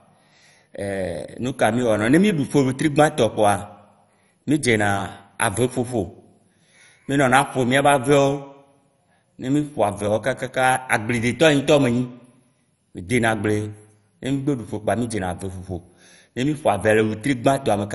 nuka mì wɔnao? Ne mì ɖu ƒe wetri gbãtɔ vɔa, mì dzena ave ƒoƒo, mì nɔna ƒo mìabe aveawo, ne mì ƒo mì ƒo aveawo kakaka, agbledetɔ nye ŋtɔ me nyi, medena agble. Ne mì gbe ɖuƒe kpoa mìdzena aveƒoƒo, ne mì ƒo avea le wetri gbãtɔa me